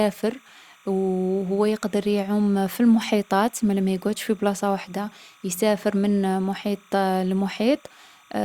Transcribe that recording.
يسافر. او هو يقدر يعوم في المحيطات، تسمالا ما يقعدش في بلاصة وحدة يسافر من محيط لمحيط.